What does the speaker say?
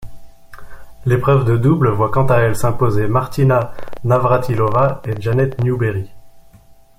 L'épreuve de double voit quant à elle s'imposer Martina Navrátilová et Janet Newberry.